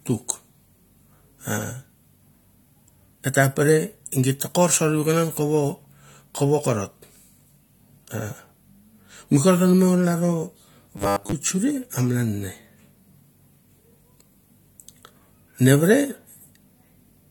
tuktuk ah et ta pere geit ta kor sorvekinan kovo korot, mi korot nemei o lalro vakoit suri a malan ne, nevere